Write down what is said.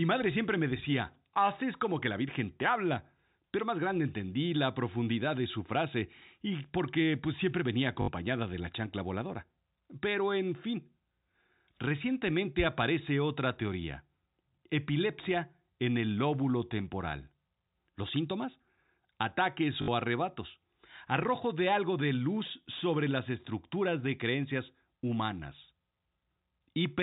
madre siempre me decía, haces como que la Virgen te habla. Pero más grande entendí la profundidad de su frase y porque pues siempre venía acompañada de la chancla voladora. Pero en fin, recientemente aparece otra teoría. Epilepsia en el lóbulo temporal. ¿Los síntomas? Ataques o arrebatos. Arrojo de algo de luz sobre las estructuras de creencias humanas